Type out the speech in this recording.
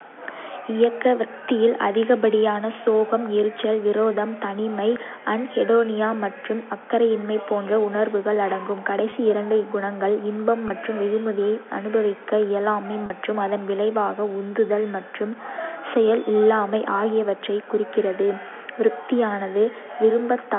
இயக்க விரக்தியில் அதிகப்படியான சோகம், எரிச்சல், விரோதம், தனிமை, அன்ஹெடோனியா மற்றும் அக்கறையின்மை போன்ற உணர்வுகள் அடங்கும். கடைசி இரண்டு குணங்கள் இன்பம் மற்றும் வெகுமதியை அனுபவிக்க இயலாமை மற்றும் அதன் விளைவாக உந்துதல் மற்றும் செயல் இல்லாமை ஆகியவற்றைக் குறிக்கிறது. விரக்தியானது விரும்பத்தகாத